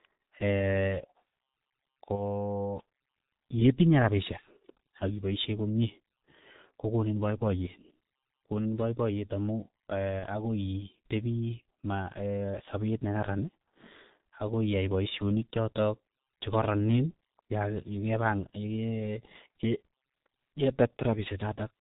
ko yetinye rapishek, akipaishe komie, ko konin paipayet, konin paipayet amu akoi ii itepi ma sapet nekararan, akoi iyai paishonik chotok chekaranen yaka yekepa yeke ke ketet rapishek chotok